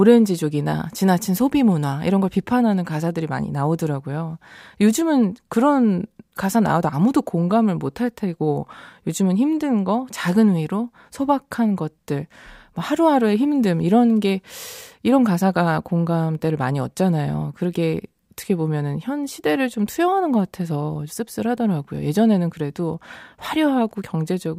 오렌지족이나 지나친 소비 문화 이런 걸 비판하는 가사들이 많이 나오더라고요. 요즘은 그런 가사 나와도 아무도 공감을 못할 테고 요즘은 힘든 거, 작은 위로, 소박한 것들, 뭐 하루하루의 힘듦 이런 게 이런 가사가 공감대를 많이 얻잖아요. 그렇게 어떻게 보면은 현 시대를 좀 투영하는 것 같아서 씁쓸하더라고요. 예전에는 그래도 화려하고 경제적으로는